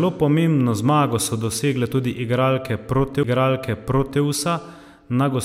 pomembno zmago so dosegle tudi igralke Proteusa na